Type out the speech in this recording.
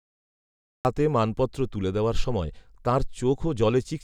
হাতে মানপত্র তুলে দেওয়ার সময় তাঁর, চোখও জলে চিকচিক